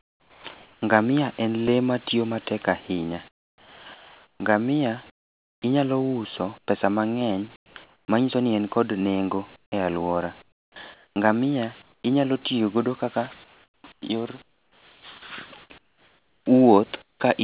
Ngamia en lee matiyo matek ahinya. Ngamia inyalo uso pesa mang'eny, manyiso ni en kod nengo e alwora. Ngamia inyalo tiyogo eyor wuoth